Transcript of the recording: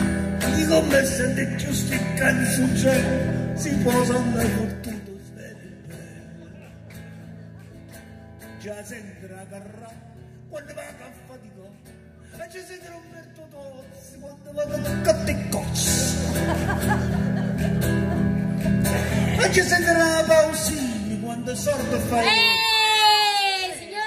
dico giusti i cani sul cielo si posa andare con tutto sveglio già sempre la carrà quando vado a faticare e ci siete Roberto Tozzi quando vado a catte cozze ci se verrà Pausini quando sordo fa... Eeeh,